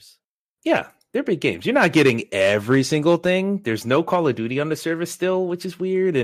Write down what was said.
Yeah, they're big games. You're not getting every single thing. There's no Call of Duty on the service still, which is weird.